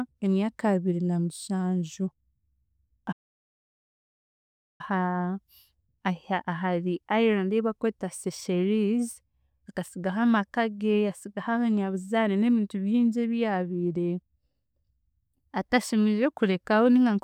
emyaka abiri na mushanju aha- aha- ahari island ei bakweta Seychelles akasigaho amaka geeye asigaho abanyabuzare n'ebintu bingi ebi yaabiire atashemeriire kurekaho ninga